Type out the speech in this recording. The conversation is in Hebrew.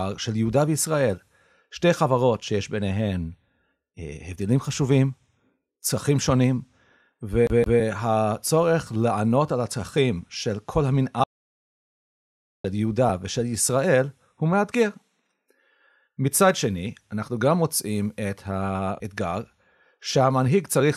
של יהודה וישראל. שתי חברות שיש ביניהן אה, הבדלים חשובים, צרכים שונים, והצורך לענות על הצרכים של כל המנעד של יהודה ושל ישראל, הוא מאתגר. מצד שני, אנחנו גם מוצאים את האתגר שהמנהיג צריך